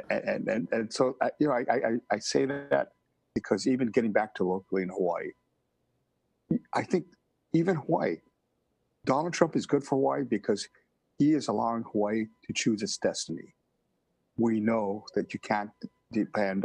and, and, and, so, you know, I, I, I say that because even getting back to locally in Hawaii, I think even Hawaii. Donald Trump is good for Hawaii because he is allowing Hawaii to choose its destiny. We know that you can't depend